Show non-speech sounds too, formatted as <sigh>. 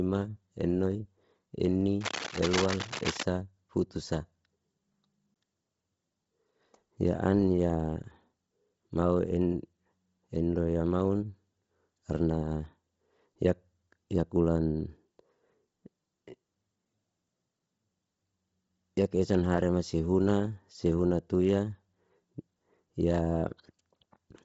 enlima, ennoi, eni, eluwal, esa, futusa. Ya'an ya mawa enloi ya maun, irna yak- yak ulan, <hesitation> yak esan harema sihuna, sihuna tuya, ya